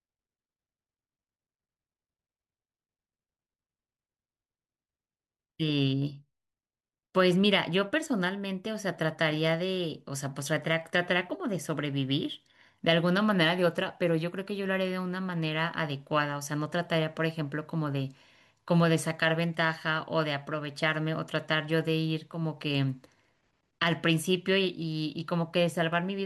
sí. Pues mira, yo personalmente, o sea, trataría de, o sea, pues trataría, trataría como de sobrevivir de alguna manera o de otra, pero yo creo que yo lo haré de una manera adecuada, o sea, no trataría, por ejemplo, como de, como de sacar ventaja o de aprovecharme o tratar yo de ir como que al principio y, y, y como que salvar mi vida